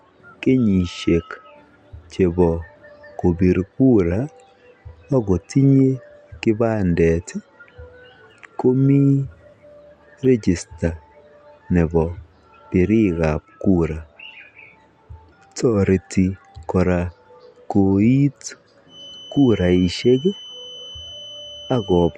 kenyisiek chebo kopir kura akotinyee kipandet komii register nebo birikab kura toreti kora koit kuraisiek